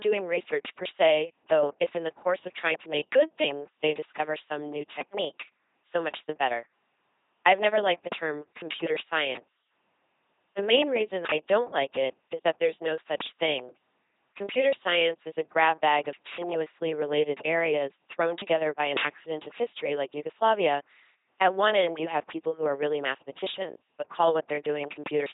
doing research per se, though, if in the course of trying to make good things, they discover some new technique, so much the better. I've never liked the term computer science. The main reason I don't like it is that there's no such thing. Computer science is a grab bag of tenuously related areas thrown together by an accident of history like Yugoslavia. At one end, you have people who are really mathematicians, but call what they're doing computer